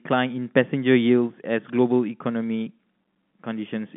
decline in passenger yields as global economic conditions